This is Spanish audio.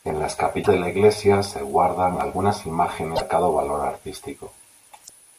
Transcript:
En las capillas de la iglesia se guardan algunas imágenes destacado valor artístico.